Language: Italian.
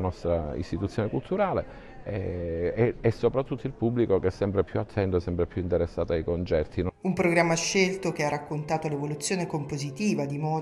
nostra istituzione culturale e, e, e, soprattutto il pubblico che è sempre più attento, e sempre più interessato ai concerti, un programma scelto che ha raccontato l'evoluzione compositiva di